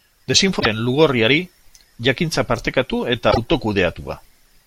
Desinformazioaren lugorriari, jakintza partekatu eta autokudeatua.